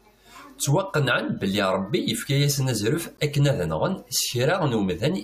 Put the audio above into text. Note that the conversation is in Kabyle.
Ttwaqenɛen belli Ṛebbi yefka-asen azref akken ad nɣen sekra n umdan